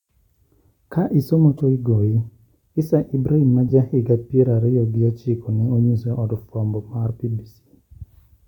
Ka isomo to igoyi. Isa Ibrahim ma ja higa pier ariyo gi ochiko ne onyiso od fuambo mar BBC.